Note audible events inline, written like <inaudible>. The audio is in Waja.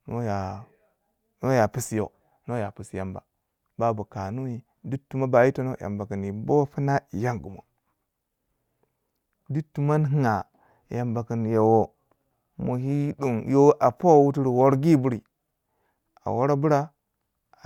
no ya <noise> no ya pisiyo a pisu yamba babu kanuyi duk tima ba yitono yamba kun yin wo puna yin yangu mo duk ti mo kinga yamba kun yo wo a po wuturi worgi buri a woro bura